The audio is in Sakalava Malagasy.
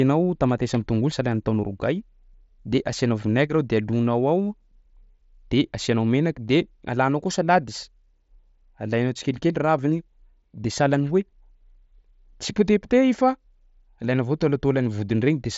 tetehinao tamatesy am'tongolo sahalan'ny ataonao rogay, de asianao vinaigra ao de alogninao ao, de asianao menaky de alanao koa salady s- alainao tsikelikely raviny de sahalan'ny hoe tsy potepoteha i fa alainao avao taolataolan'ny vodiny regny de